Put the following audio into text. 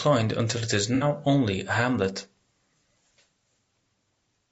declined until it is now only a hamlet.